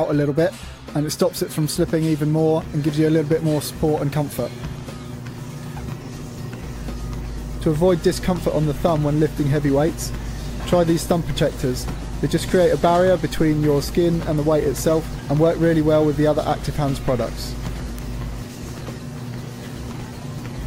a little bit and it stops it from slipping even more and gives you a little bit more support and comfort. To avoid discomfort on the thumb when lifting heavy weights, try these thumb protectors. They just create a barrier between your skin and the weight itself and work really well with the other Active Hands products.